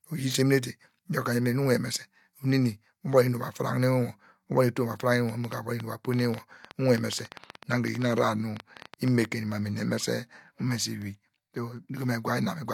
oyi semine te ka mi wane mese, onini abo mu yaw inum muva frangne inwin wor, umoka von inum va puene inwor uwane mese ina kre iyin ahrar nu imene ke eni man eni emese me doku mem mu miyaw ina kre nu gwa